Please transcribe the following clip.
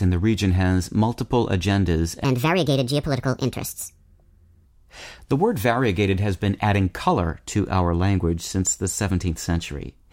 in the region has multiple agendas and variegated geopolitical interests. The word variegated has been adding color to our language since the 17th century.